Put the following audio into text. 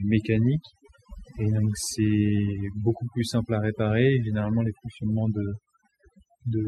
mécanique. Et donc, c'est beaucoup plus simple à réparer. Généralement, les fonctionnements de